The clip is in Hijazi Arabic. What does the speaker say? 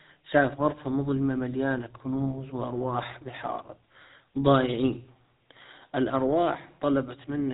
شاف غرفة مظلمة مليانة كنوز وارواح بحارة ضايعين الارواح طلبت منه